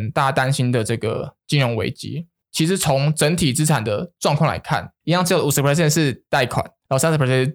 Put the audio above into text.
大家担心的这个金融危机？其实从整体资产的状况来看，银行只有五十 percent 是贷款，然后三十 percent